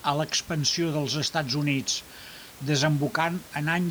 a l'expansió dels Estats Units, desembocant en anys